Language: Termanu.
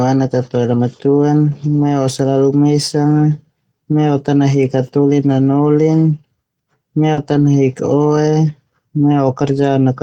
ana toe lamatuan, meo selalu mesan, meo ta nahik hataholi nanolin, meo ta nahik oe, eo kerjan na